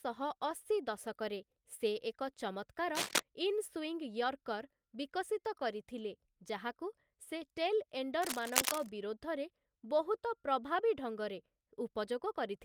ଅଶି ଦଶକରେ ସେ ଏକ ଚମତ୍କାର ଇନସୁଇଙ୍ଗ୍ ୟର୍କର ବିକଶିତ କରିଥିଲେ, ଯାହାକୁ ସେ ଟେଲ୍‌ ଏଣ୍ଡର୍‌ମାନଙ୍କ ବିରୋଧରେ ବହୁତ ପ୍ରଭାବୀ ଢଙ୍ଗରେ ଉପଯୋଗ କରିଥିଲେ